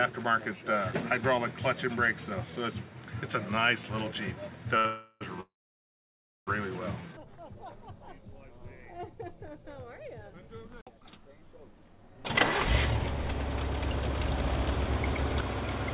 aftermarket uh, hydraulic clutch and brakes though, so it's it's a nice little Jeep. It does really well.